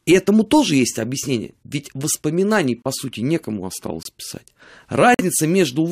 И этому тоже есть объяснение. Ведь воспоминаний, по сути, некому осталось писать. Разница между